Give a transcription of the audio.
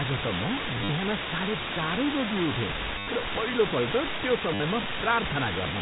आज त म बिहान साढे चारै बजी उठेँ र पहिलोपल्ट त्यो समयमा प्रार्थना गर्न